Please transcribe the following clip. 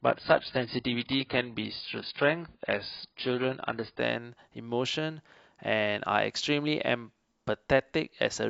but such sensitivity can be strength as children understand emotion and are extremely empathetic as a